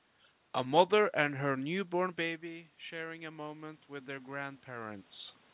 A mother and her newborn baby sharing a moment with their grandparents.